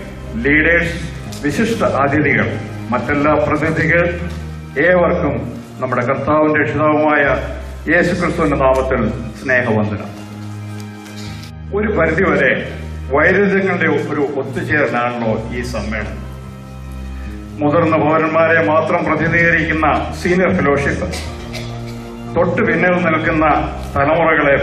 leaders വിശിഷ്ട അതിഥികൾ മറ്റെല്ലാ പ്രതിനിധികൾ ഏവർക്കും നമ്മുടെ കർത്താവിന്റെ രക്ഷിതാവുമായ യേശുക്രിസ്തുവിന്റെ നാമത്തിൽ സ്നേഹവന്ദനം ഒരു പരിധിവരെ വൈരുദ്ധ്യങ്ങളുടെ ഒരു ഒത്തുചേരലാണല്ലോ ഈ സമ്മേളനം മുതിർന്ന പൗരന്മാരെ മാത്രം പ്രതിനിധീകരിക്കുന്ന സീനിയർ ഫെലോഷിപ്പ് തൊട്ട് പിന്നിൽ നിൽക്കുന്ന തലമുറകളെ